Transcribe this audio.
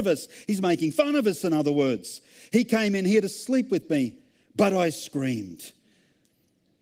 of us. He's making fun of us, in other words. He came in here to sleep with me, but I screamed.